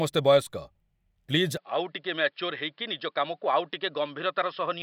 ସମସ୍ତେ ବୟସ୍କ! ପ୍ଲିଜ୍ ଆଉଟିକେ ମାଚ୍ୟୋର୍ ହେଇକି ନିଜ କାମକୁ ଆଉଟିକେ ଗମ୍ଭୀରତାର ସହ